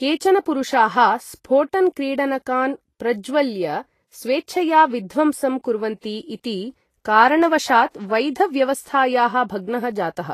केचन पुरुषाः स्फोटन क्रीडनकान् प्रज्वल्य स्वेच्छया विध्वंसं कुर्वन्ति इति कारणवशात् वैध व्यवस्थायाः भग्नः जातः।